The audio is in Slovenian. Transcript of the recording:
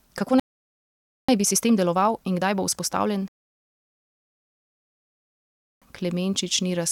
Kako naj bi sistem deloval in kdaj bo vzpostavljen, Klemenčič ni